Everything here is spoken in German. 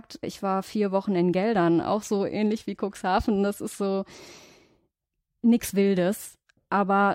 Ich war vier Wochen in Geldern, auch so ähnlich wie Cuxhaven. Das ist so nichts Wildes aber